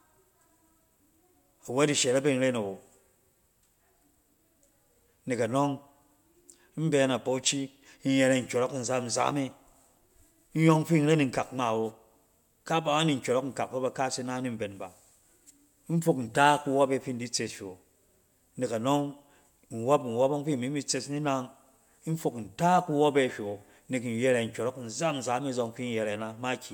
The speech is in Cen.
awɛt ishɛrap e in ren awo. Nek anɔng in bɛ na bauchi in yɛrɛ nkyɔrɔk nzam-nzam e in yɔng fin ren nkak ngma awo. ka ba ngan ni nkyɔrɔk nkak fɛ ba kaas ina ni mben ba. In fok nta kuwɔpe fin di tse hywɛ awo. Nek anɔng, nwɔp nwɔp ɔng fi imi mi tses ni nang. In fok nkyɔrɔk nzam-nzam e zɔng fin yɛrɛ ina makiyi